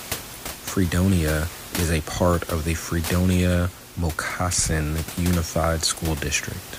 Fredonia is a part of the Fredonia-Moccasin Unified School District.